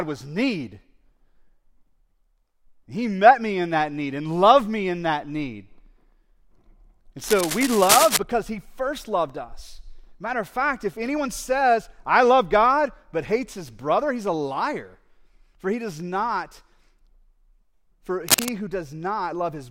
was need. He met me in that need and loved me in that need. And so we love because He first loved us. Matter of fact, if anyone says, I love God, but hates his brother, he's a liar. For he does not for he who does not love his